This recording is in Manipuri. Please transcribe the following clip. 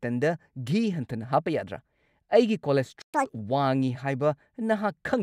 ꯇꯟꯗ ꯘꯤ ꯍꯟꯊꯅ ꯍꯥꯞꯄ ꯌꯥꯗ꯭ꯔꯥ? ꯑꯩꯒꯤ ꯀꯣꯂꯦꯁꯇ꯭ꯔꯣꯜ ꯋꯥꯡꯉꯤ ꯍꯥꯏꯕ ꯅꯍꯥꯛ